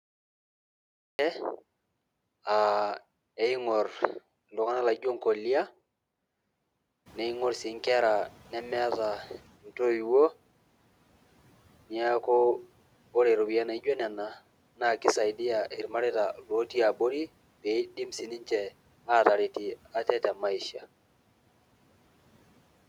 ate eing'orr sii nkolia, eing'orr sii nkera nemeeta ntoiwuo, neeku ore mpisai naaijo nena neishori lelo tung'ana pee eidimu sii ninche maaisha.